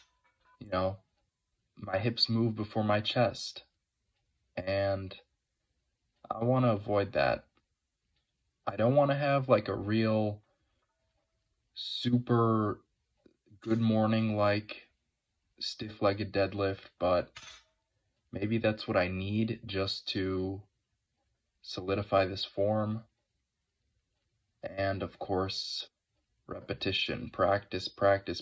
you know, my hips move before my chest. And I want to avoid that. I don't want to have like a real super good morning like stiff legged deadlift, but maybe that's what I need just to solidify this form. And of course, repetition, practice, practice,